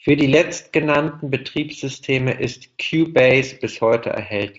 Für die letztgenannten Betriebssysteme ist Cubase bis heute erhältlich.